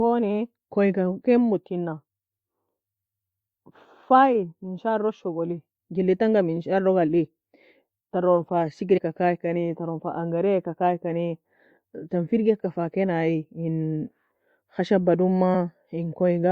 gon koiye ga ken mutina. Fayi منشار log shogoli, geli tanga منشار log alei taron fa Sigir ka kaye kani taron fa Angaray ka kaye kan. Ten firgae ka fa ken ali, خشب a douma in koiye